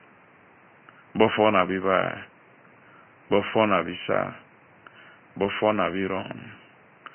Ba ófor na bi ibae Ba ófor na bi isá Ba ófor na bi iron